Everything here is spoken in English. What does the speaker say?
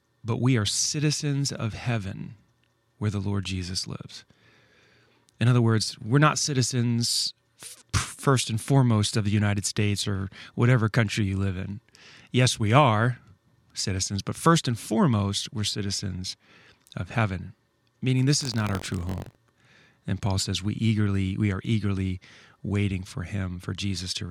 But we are citizens of heaven where the Lord Jesus lives. In other words, we're not citizens first and foremost of the United States or whatever country you live in. Yes, we are, citizens, but first and foremost, we're citizens of heaven, meaning this is not our true home. And Paul says we eagerly we are eagerly waiting for him for Jesus to